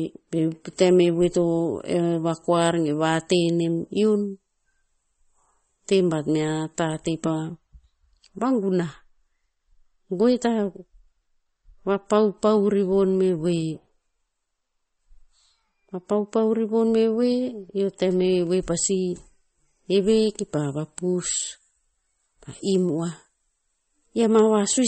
pe po tem e voe to vakoar ge vate nem iun, te bat mea tate pa, vagunah. Goe ta vapaupau rivon me voe. Vapaupau rivon me voe, i o tem e voe pasi heve ki pa vapus, kipah im oah. I a ma vasuis